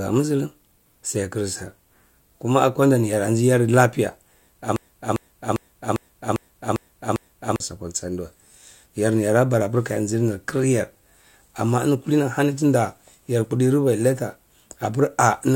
musilim sai christain kuma akwan nda ni yara jiyar lapiya amma sa aka ndiwa yar yarabara sa akwa chiyan di wa kwata kwata yara bara sa aka ndiwa yar ni yara bar aka yar njin yar nir kir yar amma eni kulini-hani tunda yar kurti rubwai letter apir-ah eni